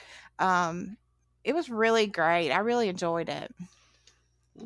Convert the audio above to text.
um, it was really great. I really enjoyed it.